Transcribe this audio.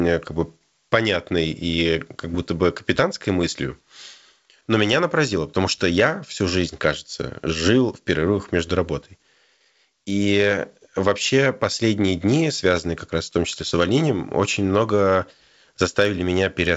как бы понятной и как будто бы капитанской мыслью, но меня она поразила, потому что я всю жизнь, кажется, жил в перерывах между работой. И вообще последние дни, связанные как раз в том числе с увольнением, очень много заставили меня